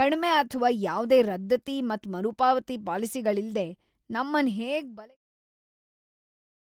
ಕಡ್ಮೆ ಅಥ್ವಾ ಯಾವ್ದೇ ರದ್ದತಿ ಮತ್ ಮರುಪಾವತಿ ಪಾಲಿಸಿಗಳಿಲ್ಲದೆ ನಮ್ಮನ್ ಹೇಗ್ ಬಲೆಗೆ ಬೀಳಿಸ್ತಾರೆ ಅನ್ನೋದು